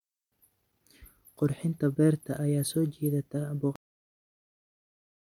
Qurxinta beerta ayaa soo jiidata